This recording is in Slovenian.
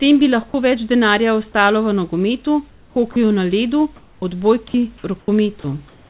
tem bi lahko več denarja ostalo v nogometu, hokeju na ledu, odbojki, rokometu...